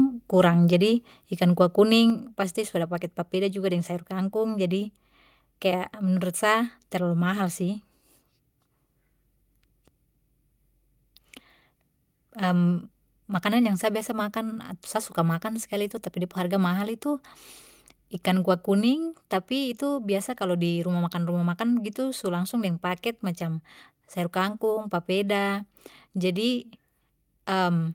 kurang jadi ikan kuah kuning pasti su ada paket papeda juga deng sayur kangkung jadi menurut sa terlalu mahal sih makanan yang sa biasa makan ato sa suka makan skali tu tapi de pu harga mahal tu, ikan kuah kuning tapi itu biasa kalo di rumah makan rumah makan begitu su langsung deng paket macam sayur kangkung papeda jadi